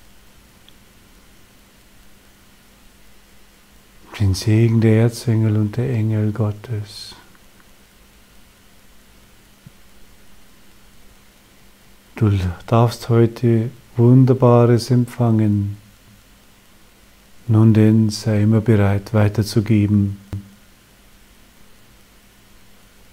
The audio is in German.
Den Segen der Erzengel und der Engel Gottes. Du darfst heute Wunderbares empfangen. Nun denn, sei immer bereit, weiterzugeben